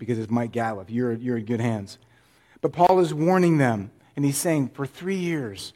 because it's Mike Gallup. You're, you're in good hands. But Paul is warning them, and he's saying, For three years